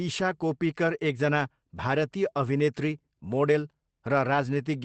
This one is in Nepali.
इशा कोप्पिकर एकजना भारतीय अभिनेत्री, मोडेल र राजनीतिज्ञ